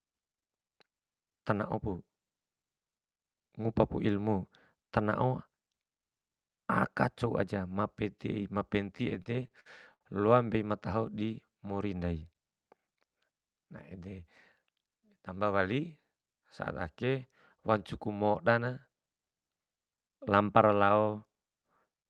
tana'o pu, ngupa pu ilmu, ta nao aka cuo aja ma penti, ma penti ede loa mbei ma taho di mori ndai, nah ede. Tamba wali saat ake wancuku moda na lampa ra loa,